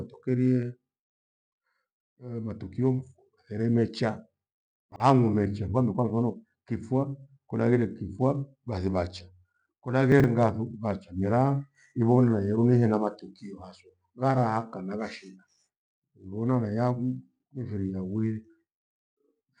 watokerie eh! matukio theremecha hangu mecha vandu kwamvona kifwa, kilaire kifwa bhahi vacha, kulaghire ngathu vacha. Mera iphonire yeru nihena matukio haswa varaha kana vashida. Iphona meyagwii mifiri yagwe